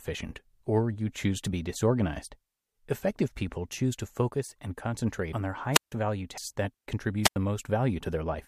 efficient, or you choose to be disorganized. Effective people choose to focus and concentrate on their highest value tasks that contribute the most value to their life.